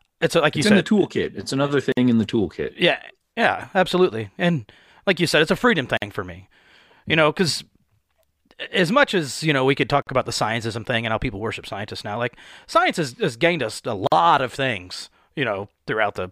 it's like you it's said, in the toolkit. It's another thing in the toolkit. Yeah, yeah, absolutely. And like you said, it's a freedom thing for me. You know, because as much as you know, we could talk about the scientism thing and how people worship scientists now. Like science has, has gained us a lot of things. You know, throughout the